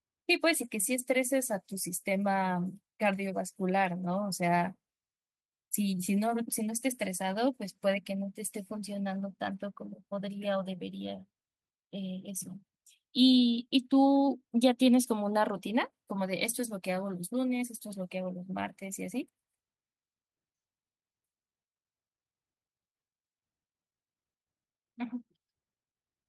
Sí, pues, y que sí estreses a tu sistema cardiovascular, ¿no? O sea, Si, si no, si no esté estresado, pues puede que no te esté funcionando tanto como podría o debería eh, eso. Y, y tú ya tienes como una rutina, como de esto es lo que hago los lunes, esto es lo que hago los martes y así. Ujú,